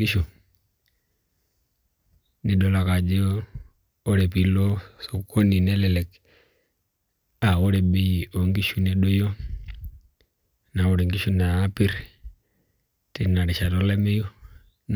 inkiishu nidol ake ajo ore piilo sokoni nelelek aa ore bei oo nkishu nedoyio naa oree inkishu naapir tinarishata olameyu